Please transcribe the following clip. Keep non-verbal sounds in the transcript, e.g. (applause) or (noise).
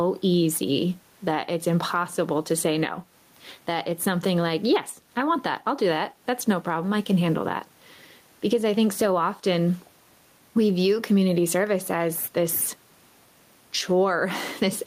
easy that it's impossible to say no. That it's something like, yes, I want that. I'll do that. That's no problem. I can handle that. Because I think so often we view community service as this chore, (laughs) this